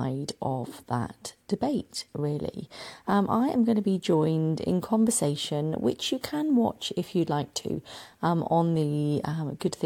side of that debate, really. Um, I am going to be joined in conversation, which you can watch if you'd like to, um, on the um, Good